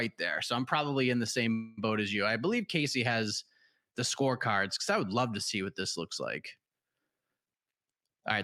there. So I'm probably in the same boat as you. I believe Casey has the scorecards because I would love to see what this looks like. All right,